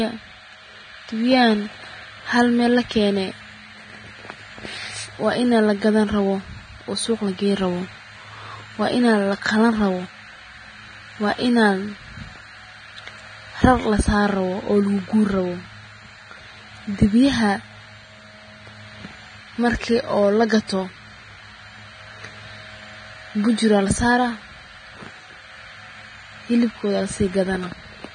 dibiyahan hal Mel lakeene waa ina laa gadan rabo oo suq lageyni rabo waa ina la qalan rabo, waa ina rar lasaari rabo oo lugu guuri rabo, dibiyaha markii oo la gato bujir aa lasaraa hilibkod aa lasi gadana